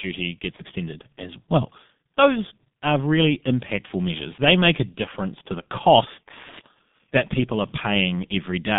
duty gets extended as well. Those are really impactful measures. They make a difference to the costs that people are paying every